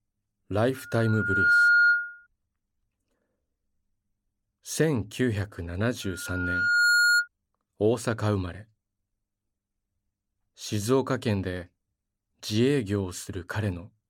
ライフタイムブルース1973年大阪生まれ静岡県で自営業をする彼の